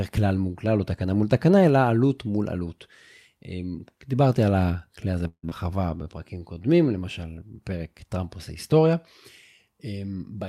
כלל מול כלל או תקנה מול תקנה, אלא עלות מול עלות. דיברתי על הכלי הזה בהרחבה בפרקים קודמים, למשל פרק טראמפוס ההיסטוריה.